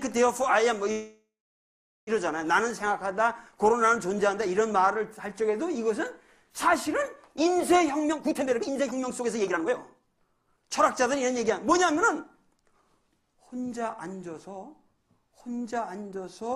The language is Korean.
therefore I am 뭐 이러잖아요. 나는 생각하다, 고로 나는 존재한다 이런 말을 할 적에도 이것은 사실은 인쇄혁명, 구텐베르그 인쇄혁명 속에서 얘기를 하는 거예요. 철학자들은 이런 얘기야. 뭐냐면은 혼자 앉아서 혼자 앉아서